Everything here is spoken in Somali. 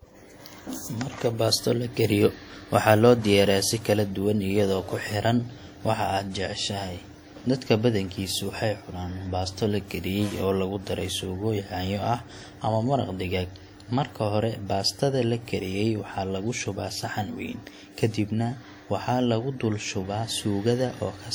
Marka baasto la kariyo, waxaa loo diyaariyaa si kala duwan iyadoo ku xiran waxa aad jeceshahay. Dadka badankiisu waxay cunaan baasto la kariyey oo lagu daray suugo yaanyo ah ama maraq digaag. Marka hore, baastada la kariyey waxaa lagu shubaa saxan weyn, kadibna waxaa lagu dul shubaa suugada oo ka